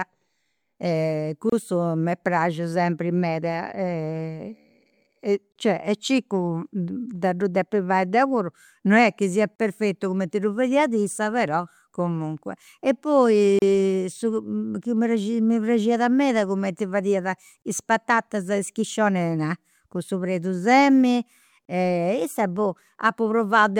cussu m'est praxiu sempri meda e cioè e circu de ddu depi fai deu puru, non est chi siat perfetu cumenti ddu fadiat issa però, comunque. E poi su chi mi praxiat meda cumenti fadiat is patatas a schiscionera, cun su perdusemini, e issa apu provau deu